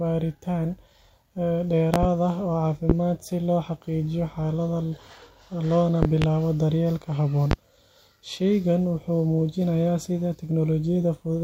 baaritaan dheeraad ah oo caafimaad si loo xaqiijiyo xaaladda loona bilaabo daryeelka habboon. Shaygani wuxuu muujinayaa sida tignoolajiyada fudud